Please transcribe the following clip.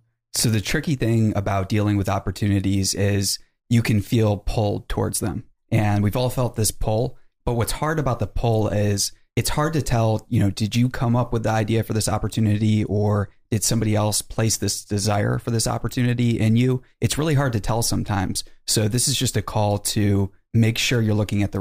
So, the tricky thing about dealing with opportunities is you can feel pulled towards them. And we've all felt this pull. But what's hard about the pull is it's hard to tell, you know, did you come up with the idea for this opportunity or did somebody else place this desire for this opportunity in you? It's really hard to tell sometimes. So, this is just a call to make sure you're looking at the